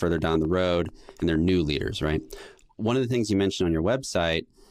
further down the road, and they're new leaders, right? One of the things you mentioned on your website